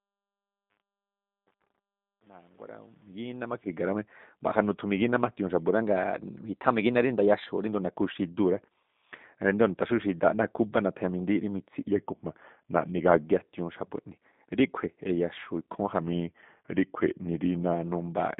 I̱ndóó má ríndo̱o maxaꞌ rá, ríndo̱oꞌ na̱nguá rá gíná má kri̱ga̱ rámí, mbaꞌja nuthu migíná má a̱tiu̱un xa̱bu̱ rá, i̱tháa̱n ú migíná ríndo̱o ndayaxu̱u̱ ríndoo̱ nakuxi̱ iduu̱ rá. Endoo̱ naxúxi̱ idaaꞌ náa̱ khúbá nathiamindííꞌ rí mitsiꞌyá ikujma naꞌni gagi a̱tiuu̱n xa̱bu̱ eꞌni. Ríꞌkhui̱ e̱ya̱xu̱u̱ ikhúún jamí ríꞌkhui̱ eꞌni rí náa̱ numbaaꞌrí